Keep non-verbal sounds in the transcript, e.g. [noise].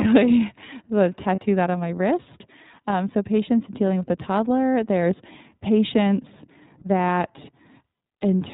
exactly [laughs] so I tattoo that on my wrist um, so patience dealing with a toddler there's patience that in